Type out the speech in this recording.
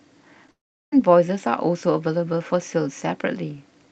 different voices are also available for sale separately